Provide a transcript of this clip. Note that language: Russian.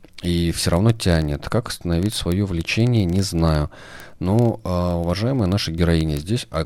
и все равно тянет. Как остановить свое влечение, не знаю. Но, ну, а, уважаемая наша героиня, здесь